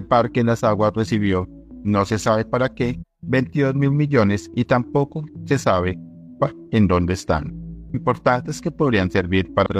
parque en las aguas recibió, no se sabe para qué, 22 mil millones y tampoco se sabe en dónde están. importantes que podrían servir para otras